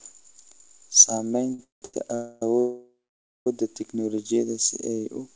Saamaynta awoodda tignoolajiyada si ay u